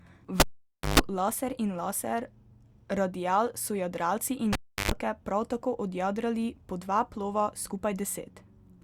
V laser in laser radial so jadralci in jadralke prav tako odjadrali po dva plova, skupaj deset.